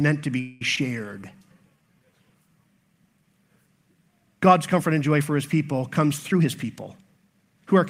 meant to be shared. God's comfort and joy for His people comes through His people who are